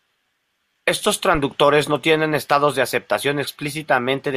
Éstos transductores no tienen estados de aceptación explícitamente